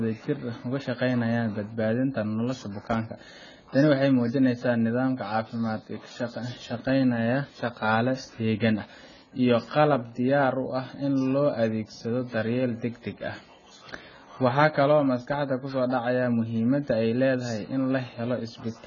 wadajir ah uga shaqaynayaan badbaadinta nolosha bukaanka. Tani waxay muujinaysaa nidaam caafimaad oo shaqaynaya, shaqaale heegan ah, iyo qalab diyaar u ah in loo adeegsado daryeel degdeg ah. Waxaa kaloo maskaxda ku soo dhacaya muhiimadda ay leedahay in la helo isbitaal